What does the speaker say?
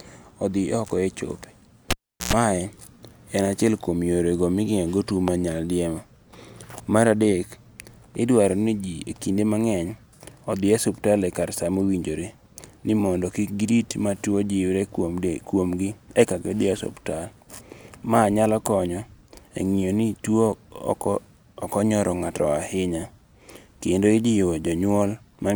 othie oko e chope, mae en achiel kuom yorego migengo' go tuo mar nyaldiema. Maradek idwaro ni ji ekinde mang’eny othie osiptal e kar saa mowinjore ni mondo kik girit ma tuwo jiwre kuomgi eka gi thie e ospital, mae nyalo konyo e ngiyo ni tuwo okonyoro nga'to ahinya , kendo ijiwo jonyuol mangi